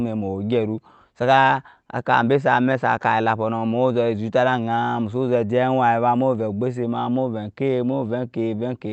mu wɛi gyɛru saka mɛk sa kap elampɔɔ nɔɔ mu zɛ zusha da aga musu zɛjɛ agwan ba mu llɛ gbɛsima mu vɛi jkɛ